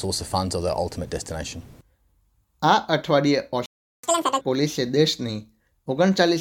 source of funds or the ultimate destination. આ અઠવાડિયે Australian federal પોલીસે દેશની ઓગણચાલીસ